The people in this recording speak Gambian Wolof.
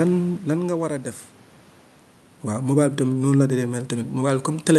lan lan nga war a def, waaw mobile bi tamit noonu la dee mel tamit. Mobile comme tele